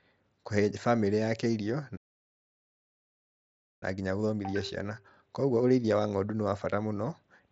kũhe bamĩrĩ yake irio na nginya gũthomithia ciana. Koguo ũrĩithia wa ng'ondu nĩ wa bata mũno,